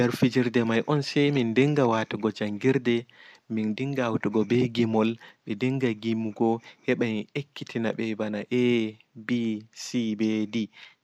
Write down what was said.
fijirɗe mai on se min ɗinga waatugo jangirɗe min ɗinga watugo ɓe gimugo heɓa en ekkitina ɓe ɓana a, b, c ɓe ɗ